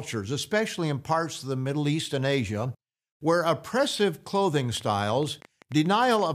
cultures, especially in parts of the Middle East and Asia, where oppressive clothing styles Denial of